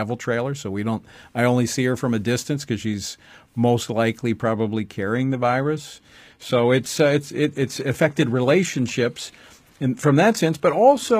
trailer. So we don't. I only see her from a distance because she's most likely probably carrying the virus. So it's uh, it's it, it's affected relationships, in, from that sense, but also